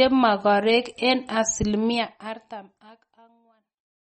chemagareek eng asilimia artam ak angwan